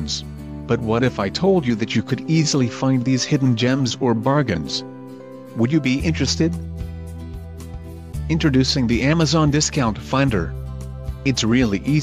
But what if I told you that you could easily find these hidden gems or bargains? Would you be interested? Introducing the Amazon Discount Finder. It's really easy